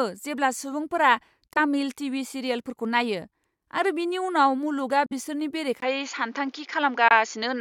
जेब्ला सुबुंफोरा तामिल टीवी सिरियेलफोरखौ नायो आरो बिनि उनाव मुलुगआ बिसोरनि बेरेखायै सानथांखि खालामगासिनो होन्ना